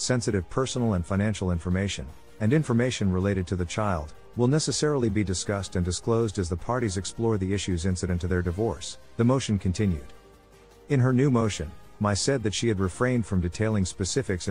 sensitive personal and financial information, and information related to the child, will necessarily be discussed and disclosed as the parties explore the issues incident to their divorce, the motion continued. In her new motion, Mai said that she had refrained from detailing specifics in